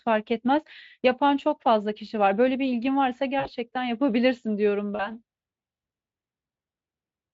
fark etmez yapan çok fazla kişi var. Böyle bir ilgin varsa gerçekten yapabilirsin diyorum ben.